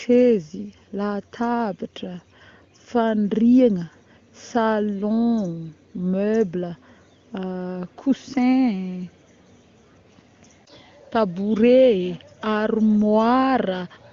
sezy, latabatra, fadriagna ,salon, meuble. coussin. tabouret, armoira,